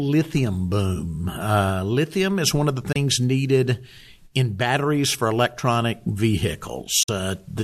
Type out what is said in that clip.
lithium boom. Uh, lithium is one of the things needed in batteries for electronic vehicles. Uh, the